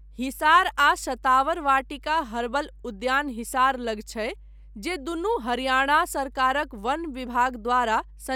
हिसार आ शतावर वाटिका हर्बल उद्यान हिसार लग छै, जे दुनू हरियाणा सरकारक वन विभाग द्वारा